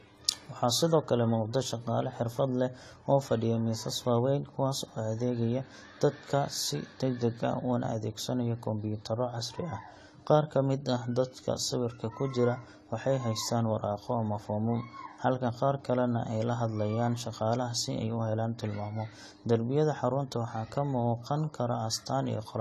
Waxaa sidoo kale muuqda shaqaale xirfad leh oo fadhiyo miisas waaweyn, kuwaas oo adeegaya dadka si degdeg ah una adeegsanaya kombiyuutarro casri ah. Qaar ka mid ah dadka sawirka ku jira waxay haystaan waraaqo ama foomam, halka qaar kalena ay la hadlayaan shaqaalaha si ay u helaan tilmaamo. Darbiyada xarunta waxaa ka muuqan kara astaan iyo